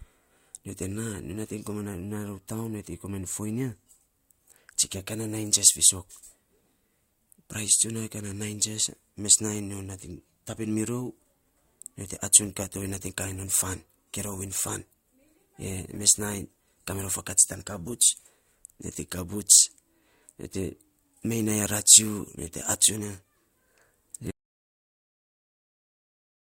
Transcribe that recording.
nyo te naa, nyo nating koman naa rou taan, nyo te komainy foiny ya, tsikia kaa na, na nai jias fiisok. Prais tsunia kan a nai jias, mes nai nyo nating tabin mirou, nyo te atsun, kaa tovei nating kaa non fan, kerio iny fan, ge mes nainy kamirou fakats tan kabus, nyo te kabuts, nyo te mei na yan ratsiu nyo te atsun ya, nyo